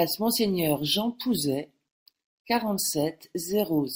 Place Monseigneur Jean Pouzet, quarante-sept, zéro